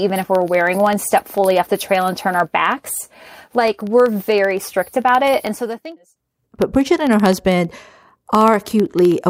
even if we're wearing one, step fully off the trail and turn our backs. Like we're very strict about it. And so the thing is. But Bridget and her husband are acutely